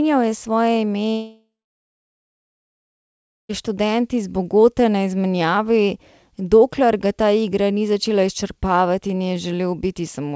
je svoje ime je študent iz Bogote na izmenjavi, dokler ga ta igra ni začela izčrpavati in je želel biti samo